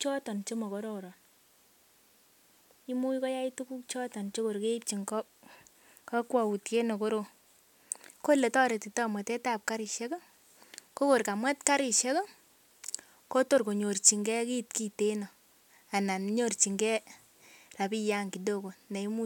choto chemakororon. Imuch koyai tuguk choto che kor keibchin kakwutiet ne korom. Ko ele toretito mwetet ab karishek kokor kamwet karishek kotor konyorjinge kit kiteno anan nyorjinge rabiyan kidogo neimuch